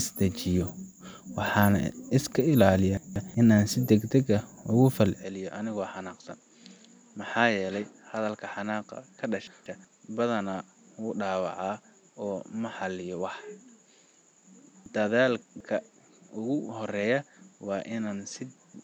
dejiyo. Waxaan iska ilaaliyaa in aan si degdeg ah uga falceliyo anigoo xanaaqsan, maxaa yeelay hadalka xanaaqa ka dhasha badanaa wuu dhaawacaa oo ma xalliyo wax. Dedaalka ugu horeeya waa inaan si